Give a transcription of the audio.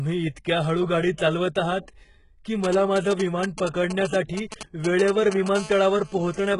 तुम्ही इतक्या हळू गाडी चालवत आहात की मला माझं विमान पकडण्यासाठी वेळेवर विमानतळावर पोहोचण्याबाबत